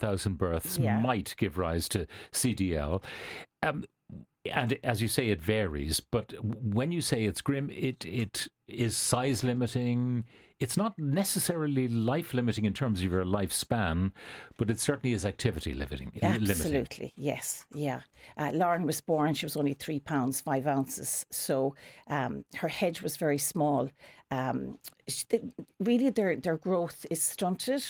thousand births yeah. might give rise to CDL. Um, and as you say, it varies. But when you say it's grim, it it is size limiting. It's not necessarily life limiting in terms of your lifespan, but it certainly is activity limiting. Absolutely, yes, yeah. Uh, Lauren was born; she was only three pounds five ounces, so um, her hedge was very small. Um, really their their growth is stunted